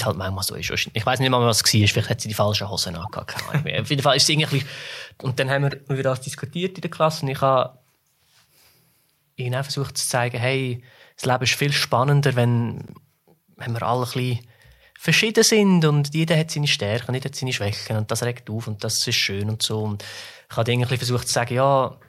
halt manchmal so ist. Ich weiß nicht mal, was es war. Vielleicht hat sie die falschen Hosen angehabt. Auf jeden Fall ist es irgendwie... Und dann haben wir über das diskutiert in der Klasse und ich habe ihnen auch versucht zu zeigen, hey, das Leben ist viel spannender, wenn, wenn wir alle ein bisschen verschieden sind und jeder hat seine Stärken, jeder hat seine Schwächen und das regt auf und das ist schön und so. Und ich habe irgendwie versucht zu sagen, ja,